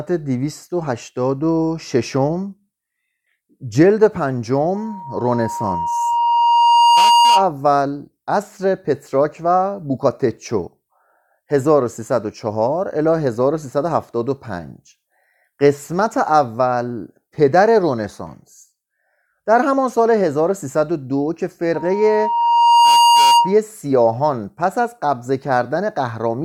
286 جلد پنجم رونسانس فصل اول عصر پتراک و بوکاتچو 1304 الی 1375 قسمت اول پدر رونسانس در همان سال 1302 که فرقه اشرافی سیاهان پس از قبضه کردن قهرامیز